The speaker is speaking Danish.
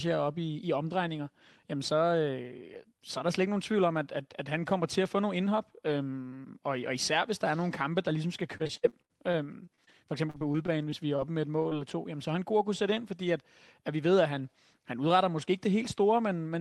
op i, i omdrejninger, jamen så, øh, så er der slet ikke nogen tvivl om, at, at, at han kommer til at få nogle indhop, øh, og, og især hvis der er nogle kampe, der ligesom skal køres hjem, Øh, for eksempel på udebane, hvis vi er oppe med et mål eller to, jamen så er han god at kunne sætte ind, fordi at, at vi ved, at han, han udretter måske ikke det helt store, men,